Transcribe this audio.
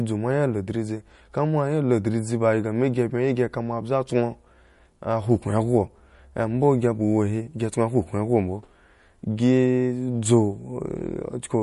ba yga mi gi bme ayi ka mbze zkon a hwn kun ehon ambo gi moa ba huhuwin gi zkon hwon ukud ehonmbo gi dzu chuku